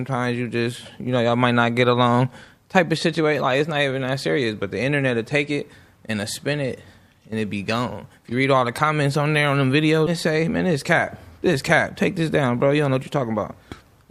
sometimes, you just, you know, y'all might not get along type of situation. Like, it's not even that serious, but the internet will take it and will spin it and it be gone. If you read all the comments on there on them videos say, man, this cap, this cap, take this down, bro. You don't know what you're talking about.